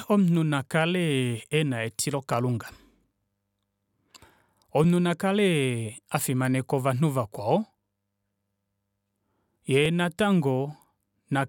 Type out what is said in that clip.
omunhu nakale ena etilokalunga omunhu nakale afimaneka ovanhu vakwao yee natango